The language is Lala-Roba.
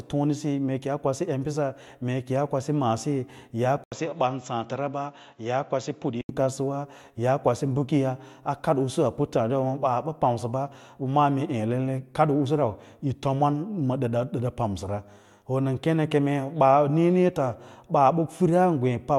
tonesi mee ki yaa kwasi wmaiaa embiss mee kyas kwabi maasi mee kiyaa kwasi ɓan báátəra ba yaa kwais put yim kaɗsawa yaa kwasi a kiyaa a kadoo’usu a puttaadiwa wa baa ba pamsaba mə ma’a mee eê lallai kadoo usu rau ma ɗada masara, wà nan keê na keme a niiniitabaa bə fira nwee a